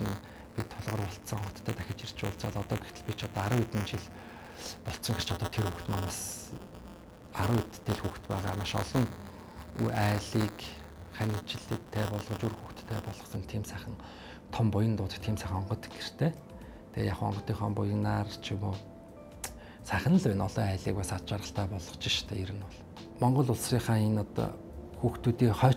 нь би толгор болцсон онгодтой дахиж ирж уулзаал одоо гэтэл би ч одоо 10 хэдэн жил болцсон гэж одоо тэр хүүхэд манаас 10 хэдтэй л хүүхэд байгаа. Маш олон айлыг ханижилттэй болгож үр хүүхэдтэй болгосон тийм сайхан том буян дууд тийм сайхан онгод гэртэй. Тэгээ яг онгодынхон буянаар ч юм уу сайхан л байна олон айлыг бас ач жаргалтай болгож штэ ер нь бол. Монгол улсынхаа энэ одоо хүүхдүүдийн хойч